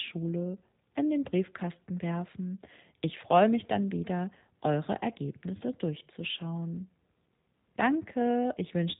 Schule in den Briefkasten werfen. Ich freue mich dann wieder, eure Ergebnisse durchzuschauen. Danke, ich wünsche